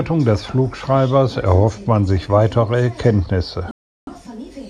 des Flugschreibers erhofft man sich weitere Erkenntnisse.